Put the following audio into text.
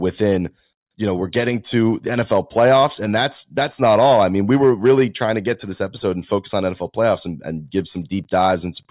within you know we're getting to the NFL playoffs, and that's that's not all. I mean, we were really trying to get to this episode and focus on NFL playoffs and, and give some deep dives and some